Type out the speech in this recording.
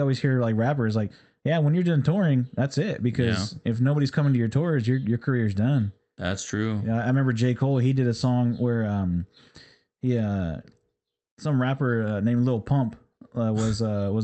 always hear like rappers like, "Yeah, when you're done touring, that's it." Because yeah. if nobody's coming to your tours, your your career's done. That's true. Yeah, I remember J Cole. He did a song where um, he uh, some rapper uh, named Lil Pump uh, was uh, was